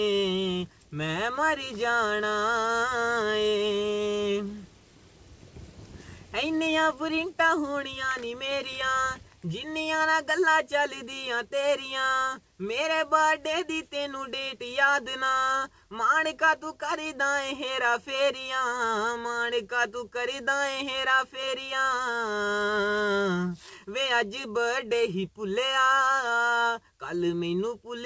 ਏ ਮੈਂ ਮਰ ਜਾਣਾ ਏ ਇੰਨੀਆਂ ਫਰਿੰਟਾ ਹੋਣੀਆਂ ਨਹੀਂ ਮੇਰੀਆਂ ਜਿੰਨੀਆਂ ਨਾ ਗੱਲਾਂ ਚੱਲਦੀਆਂ ਤੇਰੀਆਂ ਮੇਰੇ ਬਰਥਡੇ ਦੀ ਤੈਨੂੰ ਡੇਟ ਯਾਦ ਨਾ ਮਾਣਕਾ ਤੂੰ ਕਰਦਾ ਏ ਹੇਰਾ ਫੇਰੀਆਂ ਮਾਣਕਾ ਤੂੰ ਕਰਦਾ ਏ ਹੇਰਾ ਫੇਰੀਆਂ ਵੇ ਅੱਜ ਬਰਥਡੇ ਹੀ ਭੁੱਲਿਆ ਕੱਲ ਮੈਨੂੰ ਭੁੱਲ